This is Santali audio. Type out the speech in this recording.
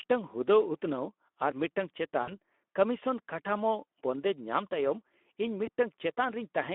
ᱢᱤᱫᱴᱟᱝ ᱦᱩᱫᱟᱹ ᱩᱛᱱᱟᱹᱣ ᱟᱨ ᱢᱤᱫᱴᱟᱝ ᱪᱮᱛᱟᱱ ᱠᱚᱢᱤᱥᱚᱱ ᱠᱟᱴᱷᱟᱢᱳ ᱵᱚᱱᱫᱮᱡ ᱧᱟᱢ ᱛᱟᱭᱚᱢ, ᱤᱧ ᱢᱤᱫᱴᱟᱝ ᱪᱮᱛᱟᱱ ᱨᱮᱧ ᱛᱟᱦᱮᱸ